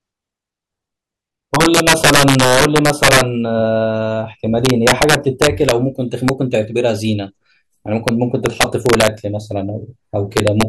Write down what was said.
قول لي مثلا قول لي مثلا آه، احتمالين يا حاجه بتتاكل او ممكن تخ... ممكن تعتبرها زينه يعني ممكن ممكن تتحط فوق الاكل مثلا او او كده ممكن